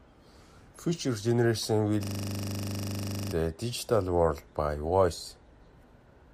Future generations the digital world by voice.